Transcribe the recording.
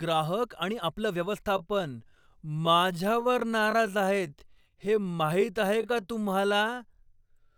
ग्राहक आणि आपलं व्यवस्थापन माझ्यावर नाराज आहेत हे माहीत आहे का तुम्हाला?